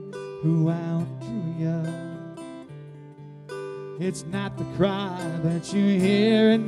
who outdrew you. It's not the cry that you hear at